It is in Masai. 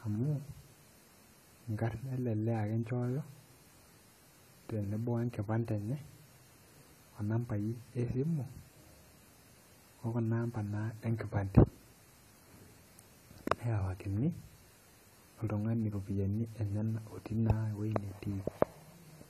amu enkarna ele lee ake inchooyo tenebo wenkipande enye onambai esimu okuna amba naa enkipande nerewakini oltung'ani iropiyiani enyenak otii naa ewoi natii